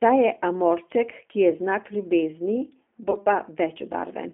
Ta je Amorček, ki je znak ljubezni, bo pa večbarven.